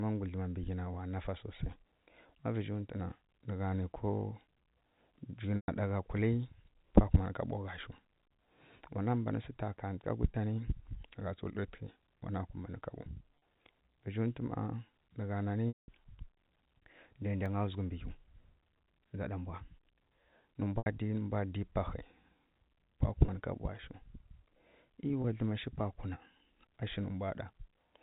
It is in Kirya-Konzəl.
Má nggu dlǝma mbǝ ghyi na wa nafa swu sai, má vǝzhi ntu na nǝgha nǝ ko jighǝna ɗa gha kulǝ pa kumanǝ kaɓo gha shiw, wana mban sǝ ta kantǝgha kutanǝ nǝ gha tsǝw lǝrǝntǝghǝ wana kumanǝ kaɓo vǝzhi ntu mma nǝ gha nanǝ, ndai ndanga zughǝ mbǝ ghyiw ndza ɗa mbwa nǝ mbwa dǝyi nǝ mbwa dǝyi pahǝi pwa kumanǝ kaɓowa shiw mi wa dlǝma shi pa kwi na a mban shi nǝ mbwa ɗa,